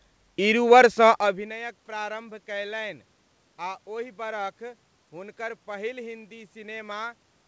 'इरुवर'सँ अभिनयक आरम्भ कयलनि आ ओहि बरख हुनकर पहिल हिन्दी सिनेमा